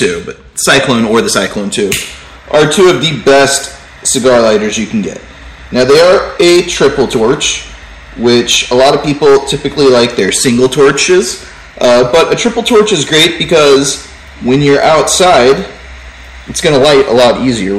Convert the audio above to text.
2, but Cyclone or the Cyclone 2, are two of the best cigar lighters you can get. Now, they are a triple torch, which a lot of people typically like their single torches, uh, but a triple torch is great because when you're outside, it's going to light a lot easier.